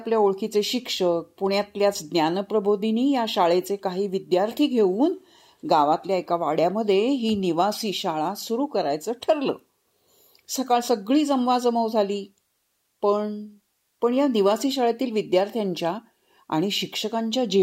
आपल्या ओळखीचे शिक्षक पुण्यातल्याच ज्ञानप्रबोधिनी या शाळेचे काही विद्यार्थी घेऊन गावातल्या एका वाड्यामध्ये ही निवासी शाळा सुरू करायचं ठरलं सकाळ सगळी जमवाजमव झाली पण पण या निवासी शाळेतील विद्यार्थ्यांच्या आणि शिक्षकांच्या